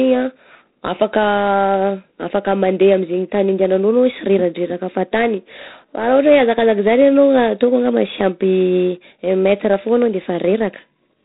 ah afaka afaka mandeha amin'izegny tany handehananao anao sy reradreraka fahatany, fa raha ohatra hoe hiazakazaka zany anao ataoko angamba sy ampy un metre foagna anao de efa reraka.